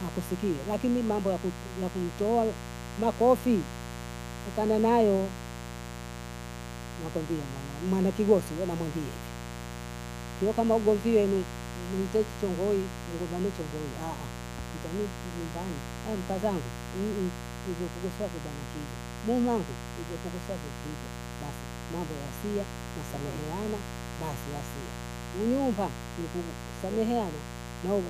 akusikie lakini mambo ya kumtoa makofi, akananayo, nakuambia mwana mwanakigosi huyo namwambia hivyo, kiwa kama ugomvi wenu muiteti chongoi, mgombane chongoi mtani nyumbani. aya mkazangu hivyo kugosofi bana kihivyo, hivyo kugosafi kihivyo, basi mambo yasia nasameheana basi yasia, unyumba ni kusameheana